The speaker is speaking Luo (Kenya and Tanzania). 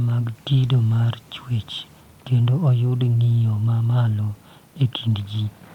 mag kido mar chuech kendo oyud ng�iyo ma malo e kind ji,